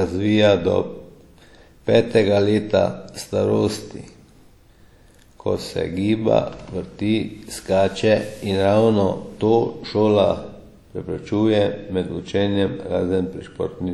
razvija do petega leta starosti, ko se giba, vrti, skače, in ravno to šola preprečuje med učenjem, razen pri športni